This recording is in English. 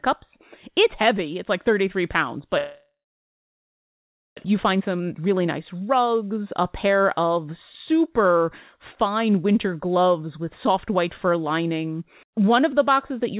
cups. It's heavy, it's like 33 pounds, but You find some really nice rugs, a pair of super fine winter gloves with soft white fur lining. One of the boxes that you